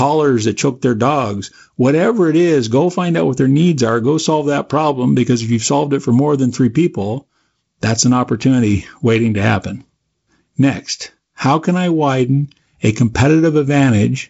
collars that choke their dogs, whatever it is, go find out what their needs are. Go solve that problem because if you've solved it for more than three people, that's an opportunity waiting to happen. Next, how can I widen a competitive advantage